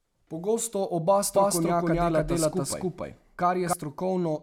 Pogosto oba strokovnjaka delata skupaj, kar je strokovno